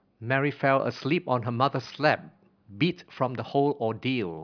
Mary fell asleep on her mother's lap beat from the whole ordeal